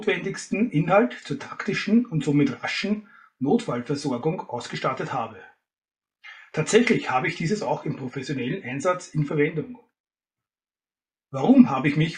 notwendigsten Inhalt zur taktischen und somit raschen Notfallversorgung ausgestattet habe. Tatsächlich habe ich dieses auch im professionellen Einsatz in Verwendung. Warum habe ich mich